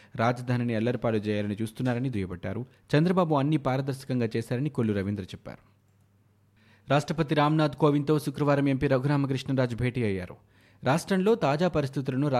రాజధానిని అల్లరిపాలు చేయాలని చూస్తున్నారని దుయ్యబట్టారు చంద్రబాబు అన్ని పారదర్శకంగా చేశారని కొల్లు రవీంద్ర చెప్పారు రాష్ట్రపతి రామ్నాథ్ కోవింద్తో శుక్రవారం ఎంపీ రఘురామకృష్ణరాజు భేటీ అయ్యారు రాష్ట్రంలో తాజా పరిస్థితులను